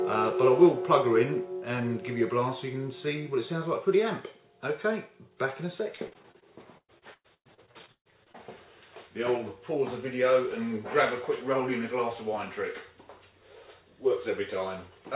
but I will plug her in and give you a blast so you can see what it sounds like through the amp. Okay, back in a sec the old pause the video and grab a quick roll in a glass of wine trick. Works every time.